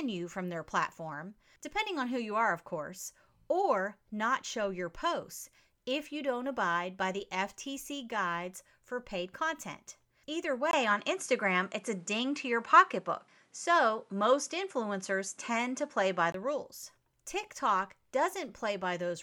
you from their platform, depending on who you are, of course, or not show your posts if you don't abide by the FTC guides for paid content. Either way, on Instagram, it's a ding to your pocketbook. So, most influencers tend to play by the rules. TikTok doesn't play by those